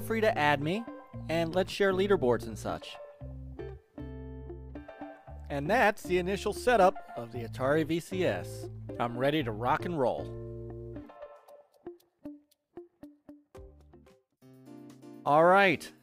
free to add me, and let's share leaderboards and such. And that's the initial setup of the Atari VCS. I'm ready to rock and roll. All right,